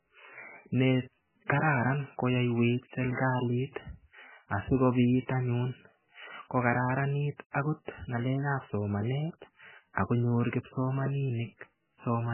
ne kararan koyoiwech serikalit asikobit anyun kokararanit akot ngalek ap somanet akonyor kipsomaninik